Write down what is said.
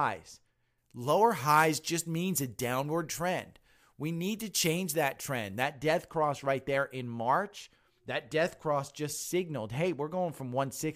highs. Lower highs just means a downward trend. We need to change that trend. That death cross right there in March, that death cross just signaled, hey, we're going from 160